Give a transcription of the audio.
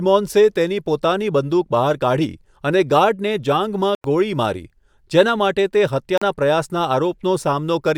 તેની પોતાની બંદૂક બહાર કાઢી અને ગાર્ડને જાંઘમાં ગોળી મારી, જેના માટે તે હત્યાના પ્રયાસના આરોપનો સામનો કરી